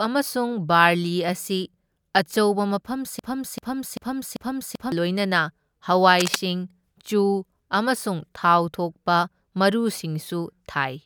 ꯑꯃꯁꯨꯡ ꯕꯥꯔꯂꯤ ꯑꯁꯤ ꯑꯆꯧꯕ ꯃꯐꯝꯁꯤꯡꯗ ꯂꯣꯢꯅꯅ ꯍꯋꯥꯏꯁꯤꯡ, ꯆꯨ, ꯑꯃꯁꯨꯡ ꯊꯥꯎ ꯊꯣꯛꯄ ꯃꯔꯨꯁꯤꯡꯁꯨ ꯊꯥꯏ꯫